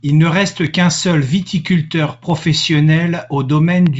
Il ne reste qu'un seul viticulteur professionnel, au domaine du